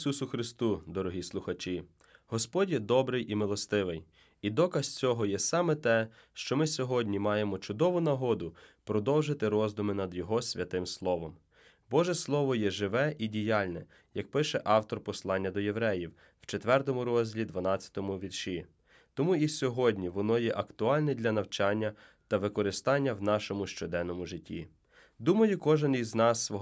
Ісусу Христу, дорогі слухачі! Господь є добрий і милостивий, і доказ цього є саме те, що ми сьогодні маємо чудову нагоду продовжити роздуми над Його святим Словом. Боже Слово є живе і діяльне, як пише автор послання до євреїв в 4 розділі 12 вірші. Тому і сьогодні воно є актуальне для навчання та використання в нашому щоденному житті. Думаю, кожен із нас свого